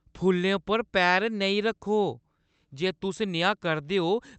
फुल्लें पर पैर नेईं रक्खो! जे तुस नेहा करदे ओ